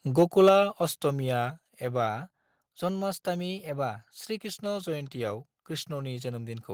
गकुला अष्टमिआ एबा जन्माष्टमि एबा श्री कृष्ण जयन्तिआव कृष्णनि जोनोमदिनखौ